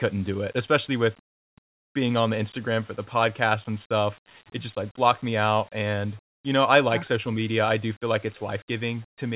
couldn't do it, especially with being on the Instagram for the podcast and stuff. It just like blocked me out. And, you know, I like social media, I do feel like it's life giving to